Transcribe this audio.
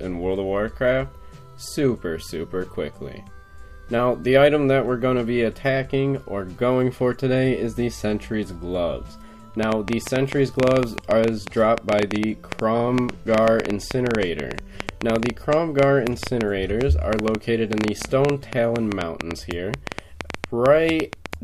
in World of Warcraft super super quickly. Now the item that we're going to be attacking or going for today is the Sentry's Gloves. Now the Sentry's Gloves are dropped by the Krom'gar Incinerator. Now the Krom'gar Incinerators are located in the Stonetalon Mountains here right